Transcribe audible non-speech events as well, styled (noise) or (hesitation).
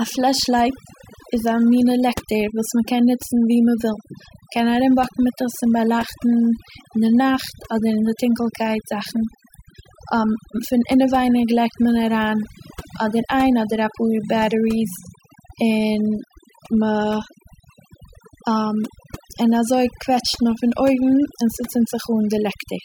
א פלעשלייט איז א מינע לעקטער וואס מ'קען נוצן ווי מ'וויל, מ'קען ארומוואקן מיט עס און באלייכטן אין די נאכט אדער אין די טונקלקייט זאכן, (hesitation) פון אינעווייניג לייגט מען אריין אדער איין אדער אפאר בעטעריס (noise) און מ'- (hesitation) און אזוי קוועטשט מען פון אויבן און ס'צינד זיך אן די לעקטער.